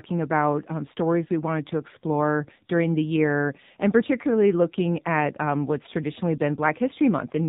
about um, stories we wanted to explore during the year, and particularly looking at um, what's traditionally been Black History Month in